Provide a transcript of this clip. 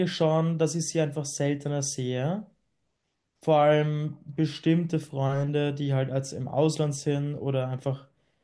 ich schon, dass ich sie einfach seltener sehe. Vor allem bestimmte Freunde, die halt als im Ausland sind oder einfach